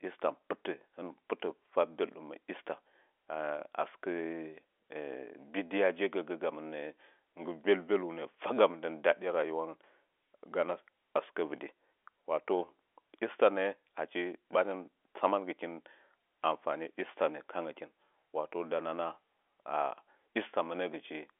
esther mɨ pɨtə fa beldum asɨkə bidiyaje gəgəgamɨn nə'ə nggɨ velveləu nə'ə faga mɨndən dadeɗe rayiwangən gana asɨkə vɨdi wato esther nə'ə achi barin tsamagɨkin amfane esther nə'ə wato da nana esther mɨna'agɨchi